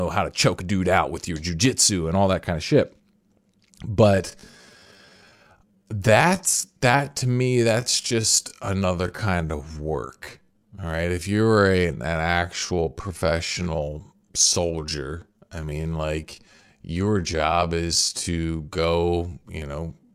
how to choke a dude out with your jujitsu and all that kind of shit. But that's that to me, that's just another kind of work. All right. If you're a, an actual professional soldier, I mean, like your job is to go, you know,